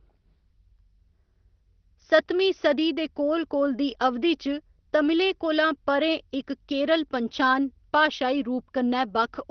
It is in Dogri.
सतमीं सदी दे कोल कोल दी अवधि च तमिलें कोला परें इक केरल पन्छान, भाशाई रूप कन्नै बक्ख